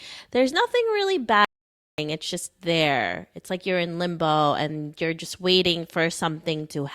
There's nothing really bad It's just there. It's like you're in limbo and you're just waiting for something to